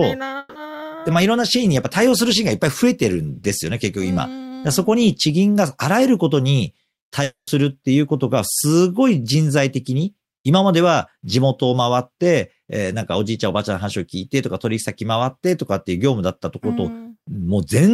で、まあ、いろんなシーンにやっぱ対応するシーンがいっぱい増えてるんですよね、結局今。そこに地銀があらゆることに対するっていうことがすごい人材的に、今までは地元を回って、えー、なんかおじいちゃんおばあちゃんの話を聞いてとか取引先回ってとかっていう業務だったところと、もう全